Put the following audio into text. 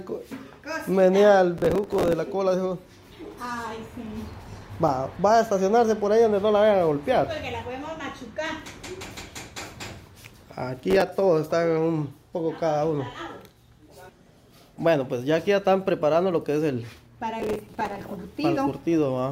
menear el bejuco de la cola. Dijo. Ay, sí. Va, a estacionarse por ahí donde no la vayan a golpear. Porque la podemos machucar. Aquí ya todos están un poco cada uno. Bueno, pues ya aquí ya están preparando lo que es el... Para el, curtido.